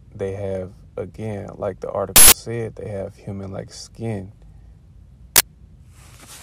they have, again, like the article said, they have human like skin.